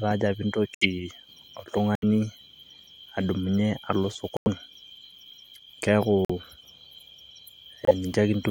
aja piintoki oltungani adumunye alo sokoni keaku eninche ake